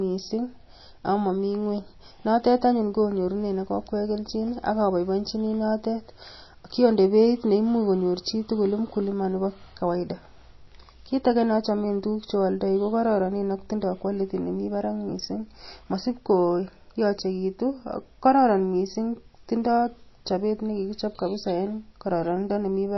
missing ak momi ngwony. Notet anyun onyorunen ak okwek kelchin, ak aboboinyini notet. Kiondei beit, neimuch konyoor chitugul mkulima, nebo kawaida. Kitage neochomen tuguuk cheoldoi ko kororon ak tindo quality nemi barak missing. Mosiib koyochekitun ak kororon missing, tindo chobet nekikichob kabisa en kororonindo nemi